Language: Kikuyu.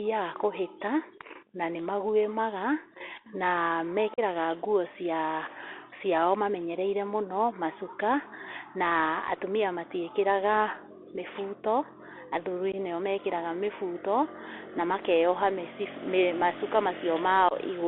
mathiaga kũhĩta na nĩ maguĩmaga, na nĩ mekĩraga nguo ciao mamenyereire mũno, macuka, na atumia matiĩkĩraga mĩbuto, athuri nĩo mekĩraga mĩbuto, na makeyoha mĩcibi, macuka macio mao